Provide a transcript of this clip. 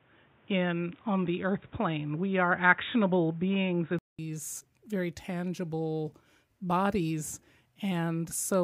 in on the earth plane. We are actionable beings in these very tangible bodies, and so